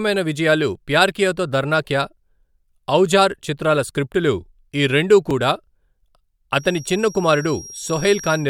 విజయాలు ప్యార్ కియా తో దర్నా క్యా, ఔజార్ చిత్రాల స్క్రిప్టులు, ఈ రెండూ కూడా అతని చిన్న కుమారుడు సోహైల్ ఖాన్